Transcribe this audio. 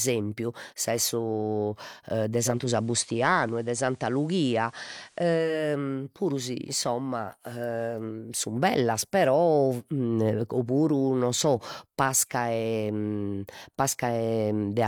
esempiu, sa e su e de Santu Sabustianu e de Santa Lughia e puru si insomma e sun bellas però o puru non so Pasca e Pasca 'e de